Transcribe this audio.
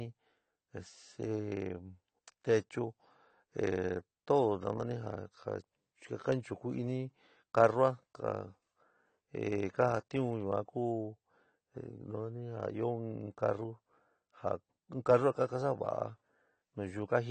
techu ee todo ja nani ja konchuku ini carroo ka ee kajotion yua ku ja na nani in carru ja kakasa va´a nayuu kajini.